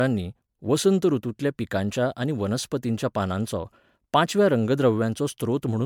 वसंत ऋतूंतल्या पिकांच्या आनी वनस्पतींच्या पानांचो, पाचव्या रंगद्रव्याचो स्त्रोत म्हूण